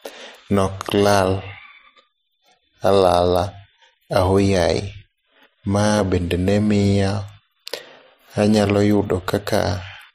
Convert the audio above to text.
ne oklal alala ahoyaye, ma bende ne miya anyalo yudo kaka